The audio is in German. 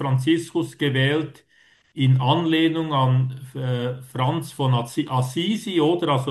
Franziskus gewählt in Anlehnung an äh, Franz von Assi- Assisi, oder? Also